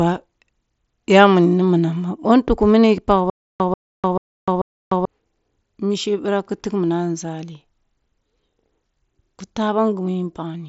ya wuni ni minam ba boh ntug mini pagh mishe birah ki tigh min am a nza kin tabam gimi npagni,